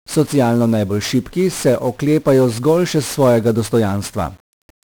Socialno najbolj šibki se oklepajo zgolj še svojega dostojanstva.